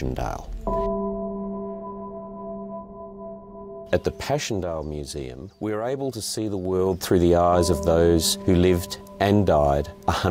Passchendaele. at the Passchendaele Museum, we are able to see the world through the eyes of those who lived and died a hundred